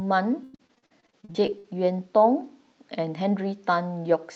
Mun Jek Yeun Thong and Henry Tan Yoke